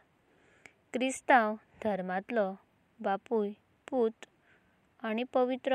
किरीस्तान्वा धर्मांतलो बापूया, पूता आनी पवित्र